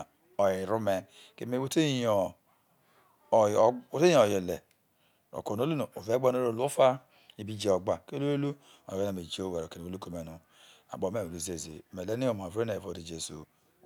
o were ome keme whe te yo oyele oko no o ru no ove je ru epano o ruru ofa i bi je ogba ko ono ovu me ji where ke oware no whe ru ke keome noakpo me orro ziezime leno i woma ure ene evao ode jesu